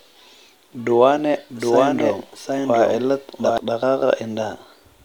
Duane syndrome waa cillad dhaqdhaqaaqa indhaha.